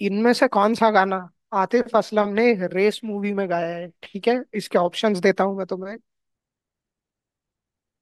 इनमें से कौन सा गाना आतिफ असलम ने रेस मूवी में गाया है ठीक है इसके ऑप्शंस देता हूं मैं तुम्हें